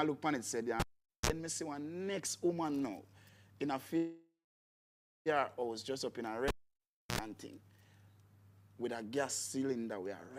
look pan it, said down Then me see one next woman now in a fair house, just up in a red and thing. With a gas cylinder, we are